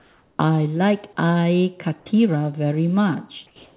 I like Air Karthira very much